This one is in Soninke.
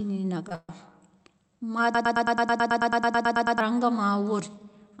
ni naganou, matouma hara ngama wori